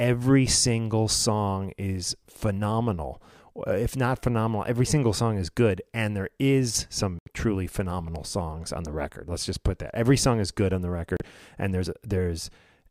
Every single song is phenomenal if not phenomenal, every single song is good, and there is some truly phenomenal songs on the record. Let's just put that every song is good on the record, and there's there's